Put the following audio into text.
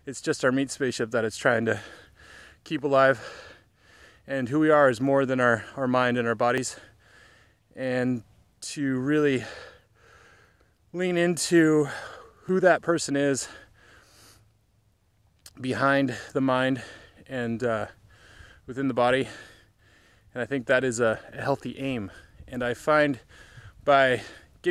it's just our meat spaceship that it's trying to keep alive. And who we are is more than our, our mind and our bodies. And to really lean into who that person is behind the mind and uh, within the body. And I think that is a, a healthy aim. And I find by